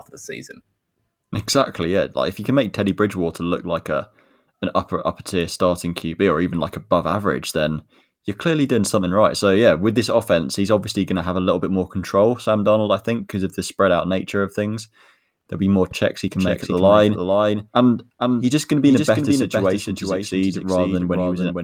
of the season. Exactly, yeah. Like if you can make Teddy Bridgewater look like a an upper upper tier starting QB or even like above average, then you're clearly doing something right. So yeah, with this offense, he's obviously going to have a little bit more control, Sam Darnold, I think, because of the spread out nature of things. There'll be more checks he can make at the line, and he's just going to be in a better situation to succeed rather than when he was in,